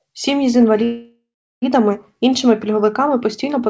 Сім’ї з інвалідами, іншими пільговиками постійно